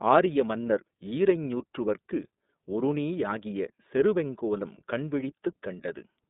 ஆரிய மன்னர் ஈரைஞ்ஞூற்றுவர்க்கு ஒருநீயாகிய செருவெங் கோலம் கண்விழித்துக் கண்டது